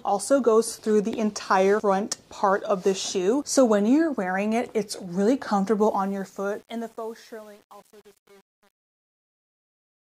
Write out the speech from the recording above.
also goes through the entire front part of the shoe. So when you're wearing it, it's really comfortable on your foot. And the faux shearling also just is right here in the back. So this whole